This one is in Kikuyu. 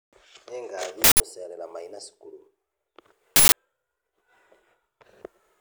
Nĩngathiĩ gũcerera Maina cukuru.